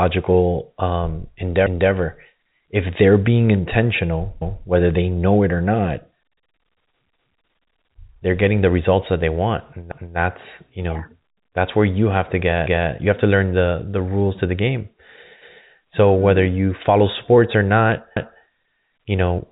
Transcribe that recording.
psychological um, endeavor. If they're being intentional, whether they know it or not, they're getting the results that they want. And that's, you know, yeah. that's where you have to get, you have to learn the, the rules to the game. So mm-hmm. whether you follow sports or not, you know,